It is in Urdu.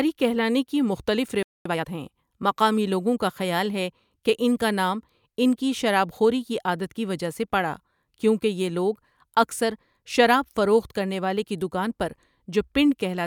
کہلانے کی مختلف روایات ہیں مقامی لوگوں کا خیال ہے کہ ان کا نام ان کی شراب خوری کی عادت کی وجہ سے پڑا کیوں کہ یہ لوگ اکثر شراب فروخت کرنے والے کی دکان پر جو پنڈ کہلاتی